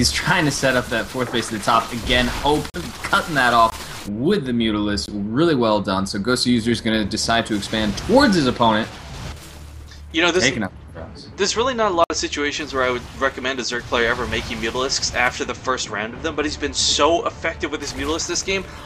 He's trying to set up that fourth base to the top again. Hope cutting that off with the Mutalis. Really well done. So Ghost User is going to decide to expand towards his opponent. You know, this, there's really not a lot of situations where I would recommend a Zerg player ever making Mutalisks after the first round of them, but he's been so effective with his Mutalisks this game,